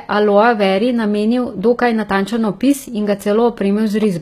aloe veri namenil dokaj natančen opis in ga celo opremil z risbo.